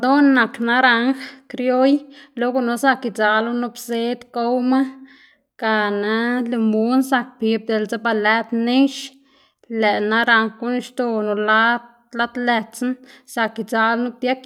ldoná nak naranj krioy lo gunu zak idzaꞌlu nup zed gowma gana limun zak pib diꞌltse ba lëd nex, lëꞌ naranj guꞌn xdo nu lad, lad lëtsna zak idzaꞌl nup dia